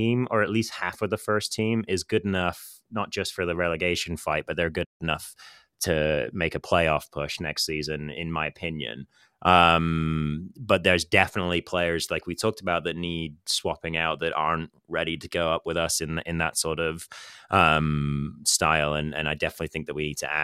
team, or at least half of the first team, is good enough not just for the relegation fight, but they're good enough to make a playoff push next season, in my opinion. Um, but there's definitely players like we talked about that need swapping out that aren't ready to go up with us in in that sort of um, style, and and I definitely think that we need to